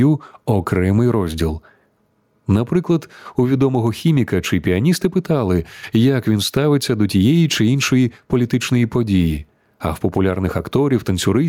окремий розділ. Наприклад, у відомого хіміка чи піаніста питали, як він ставиться до тієї чи іншої політичної події, а в популярних акторів, танцюристів,